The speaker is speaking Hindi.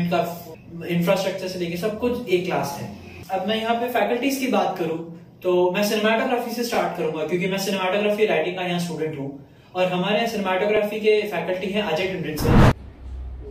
e, का इंफ्रास्ट्रक्चर से लेके सब कुछ एक क्लास है अब मैं यहाँ पे फैकल्टीज की बात करूँ तो मैं सिनेमाटोग्राफी से स्टार्ट करूंगा क्योंकि मैं सिनेमाटोग्राफी राइटिंग का यहाँ स्टूडेंट हूँ और हमारे यहाँ सिनेमाटोग्राफी के फैकल्टी है अजय टेंडरिन सर